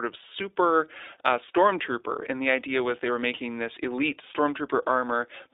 of super uh, stormtrooper, and the idea was they were making this elite stormtrooper armor.